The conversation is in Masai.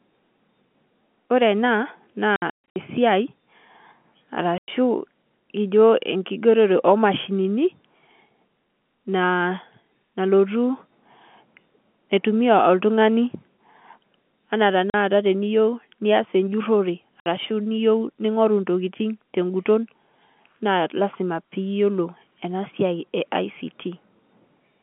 Ore ena naa esiai arashu ejoo enkigeroto e mashinini naa nalotuu etumia oltung'ani, anaa te naa aata tiniyieu niaas eijurore arashu niyeu ning'oru ntokitin te njuuton. Naa lasima piiyeloo ana siai e ICT.